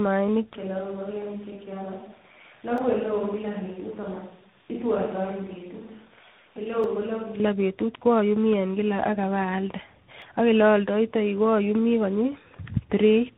mainik cheloguu ingogenik chekiabai, loguu koma kila betut kobaten itwoldoen betut, eleo koloogu kila betut ko ayumii en kila ak abaaldee ak yeoldoitoi ko ayumii konyii trait